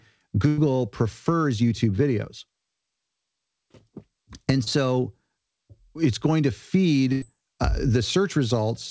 Google prefers YouTube videos. And so it's going to feed uh, the search results